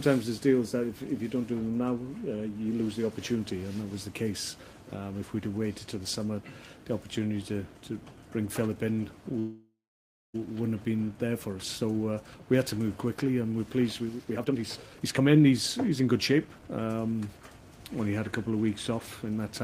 sometimes there's deals that if, if you don't do them now, uh, you lose the opportunity, and that was the case. Um, if we'd have waited till the summer, the opportunity to, to bring Philip in wouldn't have been there for us. So uh, we had to move quickly, and we're pleased we, we have done. He's he's come in. He's he's in good shape. Um, when he had a couple of weeks off. In that